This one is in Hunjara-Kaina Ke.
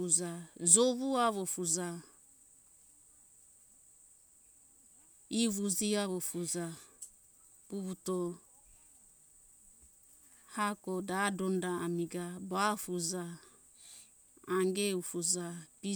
fuja, jovu avo fuja. I vuji avo fuja. puvuto ehako da donda amiga ba fuja. ange ufuja.